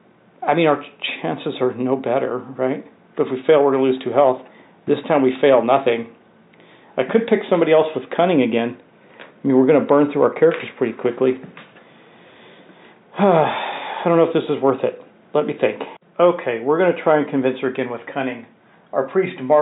I mean, our chances are no better, right? But if we fail, we're going to lose two health. This time we fail nothing. I could pick somebody else with cunning again. I mean, we're going to burn through our characters pretty quickly. I don't know if this is worth it. Let me think. Okay, we're going to try and convince her again with cunning. Our priest,